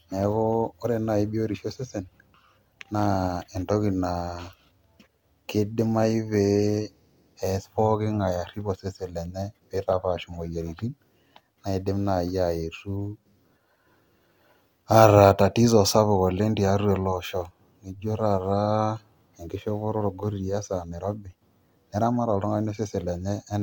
neaku ore nai biotisho esesen na entoki naa kidimayu peas pokin ngae arip osesen lenye peitapaash moyiaritin naidim nai aetu ataatatizo sapuk oleng tiatua ele osho, nijo taata enkishopoto orkotii esaa nairobi eramat oltungani osesen lenye